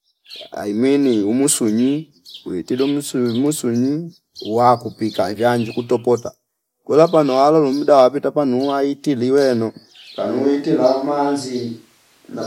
aimini umusunyi uitila musu musunyi uwa kupika vyanji kutopota kula pano walola mdaa wapita panuwa itiliweno panu uitili la umanzi na